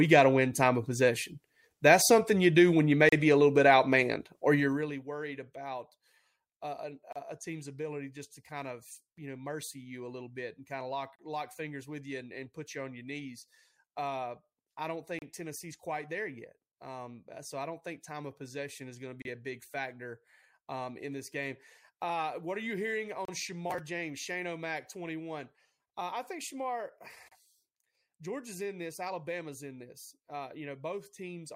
got to win time of possession." That's something you do when you may be a little bit outmanned or you're really worried about a, a, a team's ability just to kind of, you know, mercy you a little bit and kind of lock lock fingers with you and, and put you on your knees. Uh, I don't think Tennessee's quite there yet. Um, uh, so I don't think time of possession is going to be a big factor um, in this game. Uh, what are you hearing on Shemar James, Shane O'Mac, 21? Uh, I think Shemar, Georgia's in this, Alabama's in this. Uh, you know, both teams